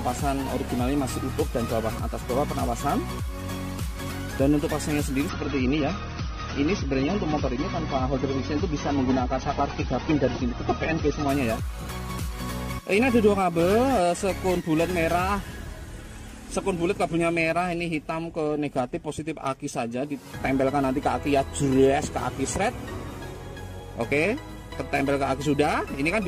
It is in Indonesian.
pernapasan originalnya masih utuh dan bawah atas bawah pernapasan dan untuk pasangnya sendiri seperti ini ya ini sebenarnya untuk motor ini tanpa holder fixnya itu bisa menggunakan saklar 3 pin dari sini tetap PNP semuanya ya eh, ini ada dua kabel eh, sekun bulat merah sekun bulat kabelnya merah ini hitam ke negatif positif aki saja ditempelkan nanti ke aki ya jelas ke aki shred oke ketempel ke aki sudah ini kan